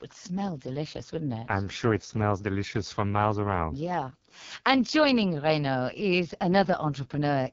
would smell delicious, wouldn't it? I'm sure it smells delicious from miles around. Yeah. And joining Renaud is another entrepreneur